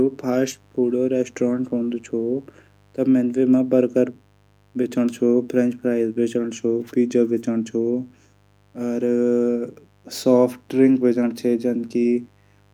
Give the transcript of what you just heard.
Fast food restaurant हूदू त मैने वैमा बर्गर बिचण छौ बंद बिचण छो। पीजा बिचण छौ सॉफट ड्रिंक बिचण छो जनकी